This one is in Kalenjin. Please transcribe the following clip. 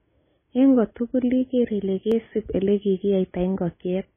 En kotugul ikeer ile kesib ele kikiyaita ingokyet.